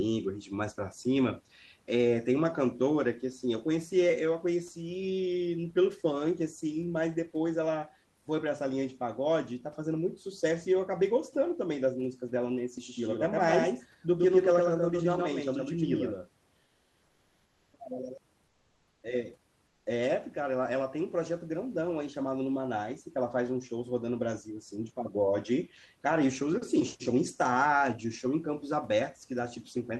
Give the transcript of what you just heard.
domingo, ritmo mais pra cima. É, tem uma cantora que, assim, eu conheci, eu a conheci pelo funk, assim, mas depois ela foi para essa linha de pagode e tá fazendo muito sucesso e eu acabei gostando também das músicas dela nesse estilo, até mais do que no que ela canta originalmente, a Ludmilla. É, É, cara, ela, ela tem um projeto grandão aí chamado Numanice, que ela faz uns shows rodando o Brasil, assim, de pagode. Cara, e os shows, assim, show em estádio, show em campos abertos, que dá tipo 50